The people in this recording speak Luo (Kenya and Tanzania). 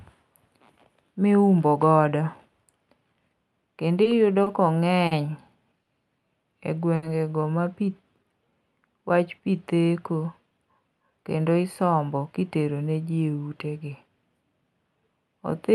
miumbogodo kendi iyudo kong'eny e gwengego ma wach pi theko kendo isombo kiteroneji e utegi.